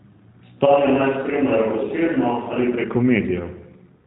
Stanje naj spremljajo osebno ali preko medijev.